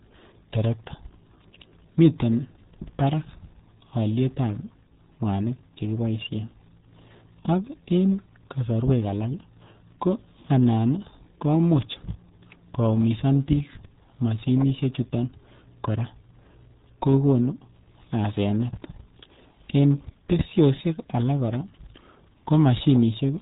terekta miten barak olietab mwanik chekiboishen ak en kasorwek alak ko anan komuch koumisan biik mashinishechuton kora kokonu asenet en beshoshiek alak kora ko mashinishek